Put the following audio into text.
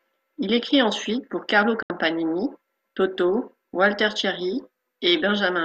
Il écrit ensuite pour Carlo Campanini, Totò, Walter Chiari et Benjamin